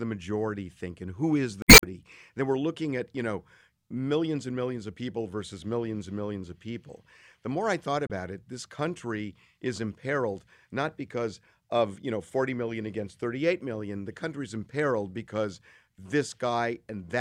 the majority think and who is the majority then we're looking at you know millions and millions of people versus millions and millions of people the more I thought about it, this country is imperiled not because of you know 40 million against 38 million. The country's imperiled because this guy and